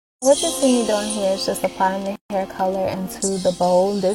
first thing you're doing here is just applying the hair color into the bowl. This